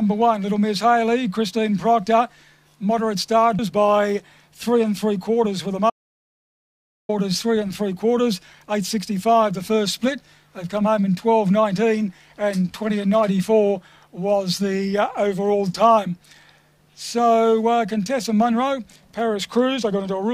number one, Little Miss Haley, Christine Proctor. Moderate starters by three and three quarters for the quarters, three and three quarters, 865 the first split. They've come home in 12, 19, and 20, 94 was the uh, overall time. So uh, Contessa Munro, Paris Cruz, they got into a real